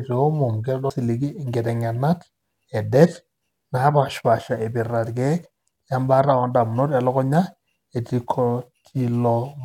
teomom, keitodolu osiligi inkiteng'enat edet naapaashipaasha eipirta irkeek lembaata oondamunot elukunya etrichotillomaniae.